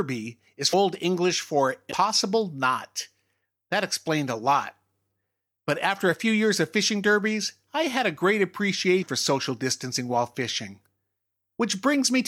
derby is Old English for impossible knot. That explained a lot. But after a few years of fishing derbies, I had a great appreciation for social distancing while fishing. Which brings me to